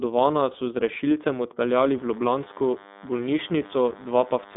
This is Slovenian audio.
poškodovana so z rešilcem odpeljali v ljubljansko bolnišnico, dva pa v